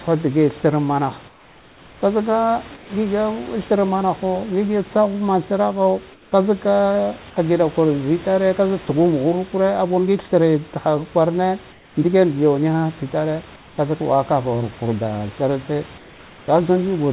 dge thram manakh ka zika ngige thramma naho ngigiyi tsagh man thragho ka zika a giɗakar zitare ka zik tugu mughura kure abu ngik thre ikha kwarane ndiken biyo nikha tsitare ka zik waghakagakur da thratse kaga ngik wur